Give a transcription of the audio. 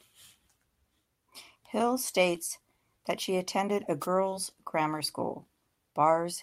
Hill states that she attended a girls' grammar school, Barr's